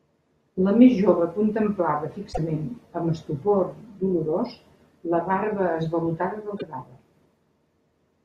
La més jove contemplava fixament, amb estupor dolorós, la barba esvalotada del cadàver.